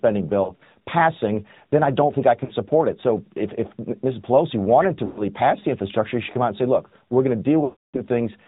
spending bill passing, then I don't think I can support it. So if, if Mrs. Pelosi wanted to really pass the infrastructure, she should come out and say, look, we're going to deal with things